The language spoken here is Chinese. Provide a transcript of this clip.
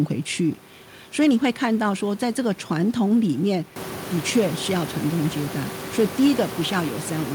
回去。所以你会看到说，在这个传统里面，的确是要传宗接代。所以第一个不孝有三，无